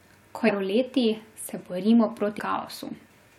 Ko ruleti, se borimo proti kaosu.